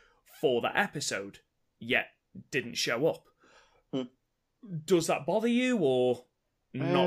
for that episode, yet didn't show up. Hmm. Does that bother you, or not